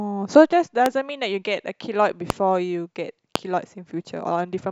so just doesn't mean that you get a keloid before you get keloids in future or on different